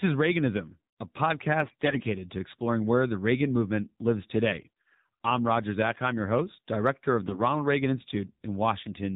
is Reaganism, a podcast dedicated to exploring where the Reagan movement lives today. I'm Roger Zakheim, your host, director of the Ronald Reagan Institute in Washington,